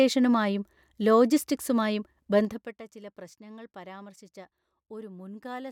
ഓർഗനൈസേഷനുമായും ,ലോജിസ്റ്റിക്സുമായും ബന്ധപ്പെട്ട ചില പ്രശ്നങ്ങൾ പരാമർശിച്ച ഒരു മുൻകാല